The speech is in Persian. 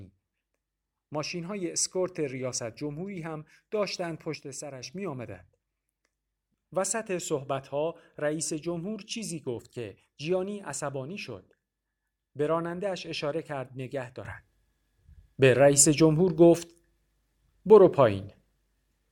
ماشین های اسکورت ریاست جمهوری هم داشتند پشت سرش می آمدند. وسط صحبتها رئیس جمهور چیزی گفت که جیانی عصبانی شد. به اش اشاره کرد نگه دارد. به رئیس جمهور گفت برو پایین.